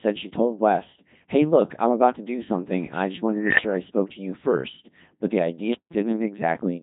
said she told West, Hey, look, I'm about to do something and I just wanted sure I spoke to you first but the didn't exactly